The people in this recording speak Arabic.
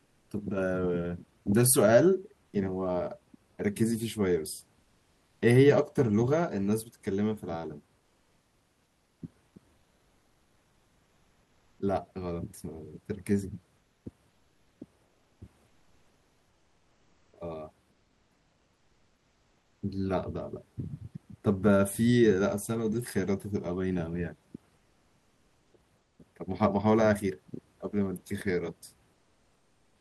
طب آه، ده السؤال يعني هو ركزي فيه شوية بس ايه هي اكتر لغة الناس بتتكلمها في العالم لا غلط تركزي اه لا لا لا طب آه، في لا أصل أنا لو اديت خيارات هتبقى باينة أوي يعني طب محا- محاولة أخيرة قبل ما اديكي خيارات